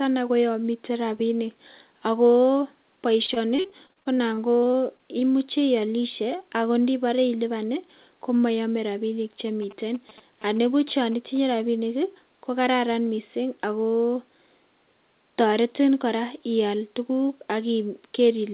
sana koyomiten rabinik ak ko boishoni ko naan imuche iyolishe ak indiboree iliban komoyome rabinik chemiten, nibuch yoon itinyee rabinik ko kararan mising ak ko toretin kora iaal tukuk AK ikerr